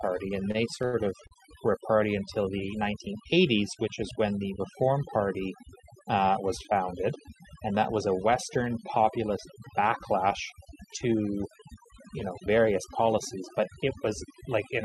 Party, and they sort of were a party until the 1980s, which is when the Reform Party uh, was founded. And that was a Western populist backlash to you know, various policies, but it was like in